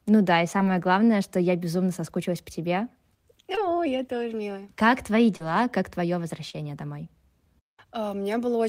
да, и самое главное, что я безумно соскучилась по тебе. О, я тоже, милая. Как твои дела? Как твое возвращение домой? А, мне было очень